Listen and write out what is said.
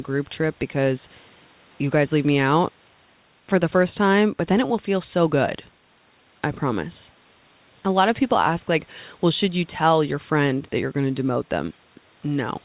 group trip because you guys leave me out for the first time but then it will feel so good i promise a lot of people ask like well should you tell your friend that you're going to demote them no